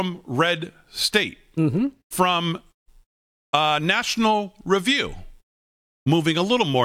from Red State, mm-hmm. from uh, National Review. Moving a little more